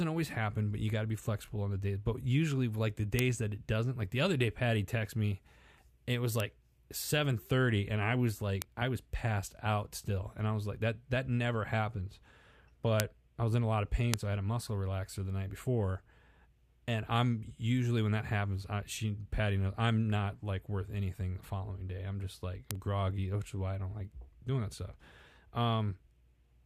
always happen, but you got to be flexible on the days. But usually, like the days that it doesn't, like the other day, Patty texted me. It was like 7:30, and I was like, I was passed out still, and I was like, that that never happens. But I was in a lot of pain, so I had a muscle relaxer the night before and I'm usually when that happens, I, she Patty knows I'm not like worth anything the following day. I'm just like groggy, which is why I don't like doing that stuff. Um,